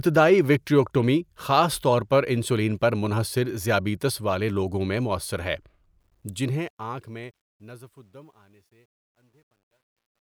ابتدائی وٹریکٹومی خاص طور پر انسولین پر منحصر ذیابیطس والے لوگوں میں مؤثر ہے، جنہیں آنکھ میں نزف الدم آنے سے اندھے پن کا زیادہ